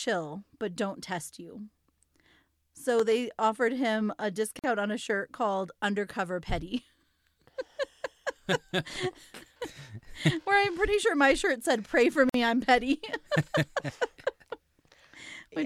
chill, but don't test you. So they offered him a discount on a shirt called Undercover Petty. Where I'm pretty sure my shirt said, Pray for me, I'm petty. Which